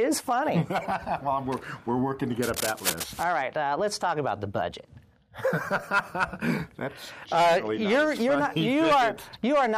is funny. well, we're, we're working to get up that list. All right, uh, let's talk about the budget. That's uh, you're, you're not, you are you are